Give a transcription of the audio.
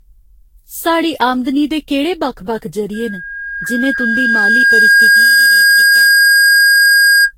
साढ़ी आमदनी दे केह्ड़े बक्ख बक्ख जरिये न जि'नें तुं'दी माली परिस्थितियें गी रूप दित्ता ऐ?